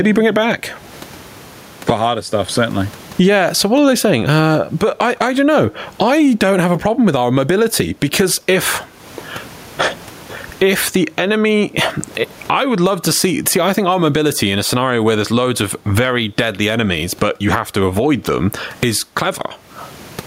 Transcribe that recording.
maybe bring it back for harder stuff certainly yeah so what are they saying uh, but i i don't know i don't have a problem with our mobility because if if the enemy I would love to see. See, I think our mobility in a scenario where there's loads of very deadly enemies, but you have to avoid them, is clever.